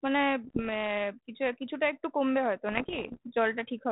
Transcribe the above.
মানে উম, আহ, কিছু কিছুটা একটু কমবে হয়তো নাকি জলটা ঠিক হবে